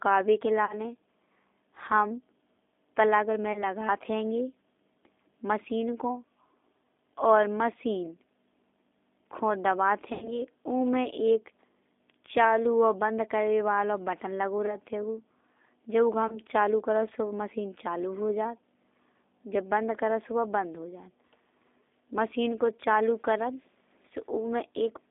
सुखावे के लाने हम प्लग में लगात हैंगे मशीन को और मशीन को दबात ओमें एक चालू और बंद करावे वाळो बटन लागो रहत हैंगो। जब ओका हम चालू करत सो ओ मशीन चालू हो जात जब बंद करत सो बो बंद हो जात। मशीन को चालू करत सो ओमे एक